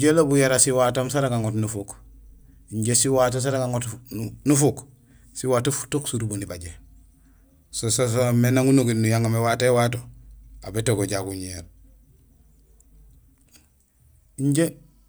ilobul yara siwatohoom sara goŋoot nufuk. Injé siwato sara gaŋoot nufuk; siwato futook surubo nibajé so soomé nang unogénul niyaŋoom éwato wato aw bétogoom jaguŋéér. Injé